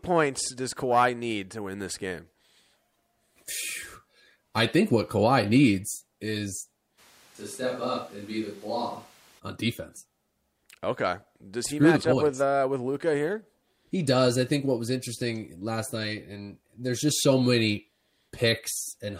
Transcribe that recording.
points does Kawhi need to win this game? I think what Kawhi needs is to step up and be the claw on defense. Okay. Does he Screw match up with uh, with Luka here? He does. I think what was interesting last night, and there's just so many picks and